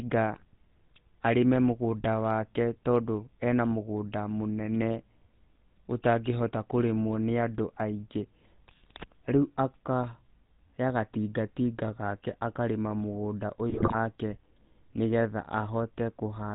arĩme mũgũnda wake tondũ ena mũgũnda mũnene ũtangĩhota kũrĩmwo nĩ andũ aingĩ, rĩu akaoya gatingatinga gake akarĩma mũgũnda ũyũ wake nĩ getha ahote kũhanda